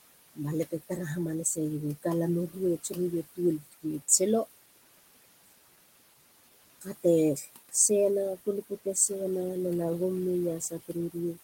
baliate tara hamanaseiegi kalanu ruei. tsi ruei e tuol ie tsilo. ka te seina. kulupu te seina. nena gumnena gum mei iasa turu ruei